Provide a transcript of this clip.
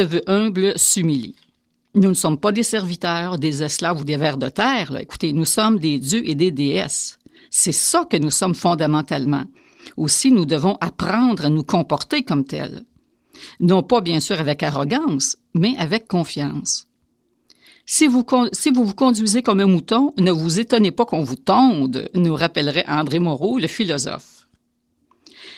veut humble s'humilie. Nous ne sommes pas des serviteurs, des esclaves ou des vers de terre. Écoutez, nous sommes des dieux et des déesses. C'est ça que nous sommes fondamentalement. Aussi, nous devons apprendre à nous comporter comme tels. Non pas, bien sûr, avec arrogance, mais avec confiance. Si vous, si vous vous conduisez comme un mouton, ne vous étonnez pas qu'on vous tonde, nous rappellerait André Moreau, le philosophe.